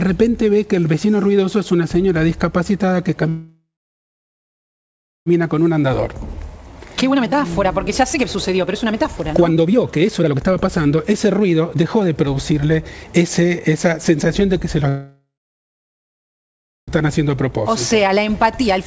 repente ve que el vecino ruidoso es una señora discapacitada que camina con un andador. Qué buena metáfora, porque ya sé que sucedió, pero es una metáfora. ¿no? Cuando vio que eso era lo que estaba pasando, ese ruido dejó de producirle ese, esa sensación de que se lo están haciendo a propósito. O sea, la empatía, el